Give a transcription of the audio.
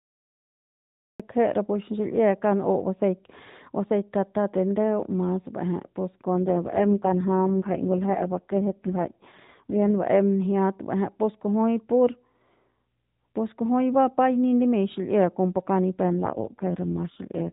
Pus kje rapu xil'ie kauk nu'u baseik baseik katat de ndeu mas ba'eje pus cuando peuk ba'em kanjam ngjai ngulje'e bakeje ngjai bien baem njiat ba'eje pus kujui pur pus kujui paiñ ba ni limiñ xil'ie kombo kauk ba ni pep la'u ker re mas xil'ie